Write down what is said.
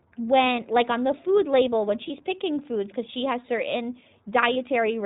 when like on the food label when she's picking foods cuz she has certain dietary